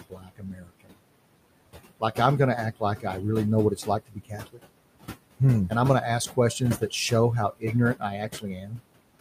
black American. Like I'm going to act like I really know what it's like to be Catholic hmm. and I'm going to ask questions that show how ignorant I actually am.